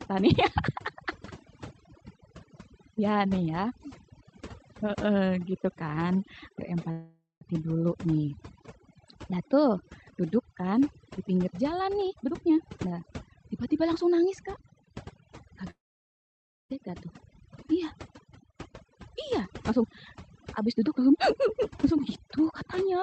nih ya nih ya Heeh, gitu kan, berempati dulu nih. Nah tuh, duduk kan di pinggir jalan nih duduknya. Nah, tiba-tiba langsung nangis, Kak. Kaget gak tuh? Iya, iya. Langsung abis duduk langsung langsung gitu katanya